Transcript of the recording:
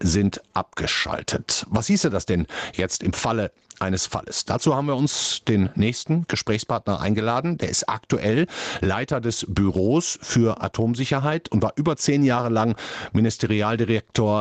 sind abgeschaltet. Was hieße das denn jetzt im Falle eines Falles. Dazu haben wir uns den nächsten Gesprächspartner eingeladen. Der ist aktuell Leiter des Büros für Atomsicherheit und war über zehn Jahre lang Ministerialdirektor